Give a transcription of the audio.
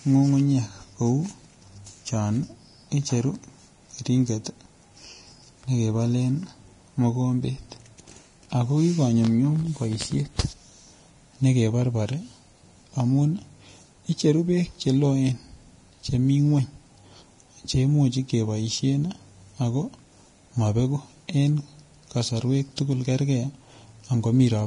ngungunyek kouu chon icheru keringet ii ne kebolen mogombet. Ako kigonyumnyum boishet ne keborbori amun icheru beek che looen chemii kweny che imuch keboishen ako mobegu en kosorwek tugul, kerge ango mii